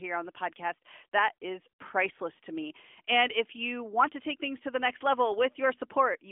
here on the podcast. That is priceless to me. And if you want to take things to the next level with your support, you